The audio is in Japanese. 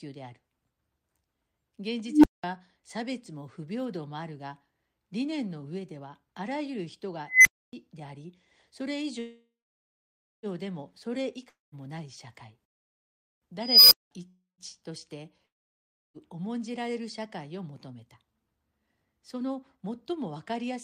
求である。現実は差別も不平等もあるが、理念の上ではあらゆる人が一であり、それ以上でもそれ以下もない社会。誰一として重んじられる社会を求めた。その最もわかりや